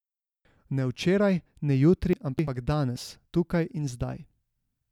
Ne včeraj, ne jutri, ampak danes, tukaj in zdaj.